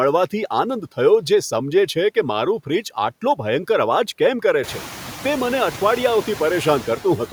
મળવાથી આનંદ થયો જે સમજે છે કે મારું ફ્રિજ આટલો ભયંકર અવાજ કેમ કરે છે, તે મને અઠવાડિયાઓથી પરેશાન કરતું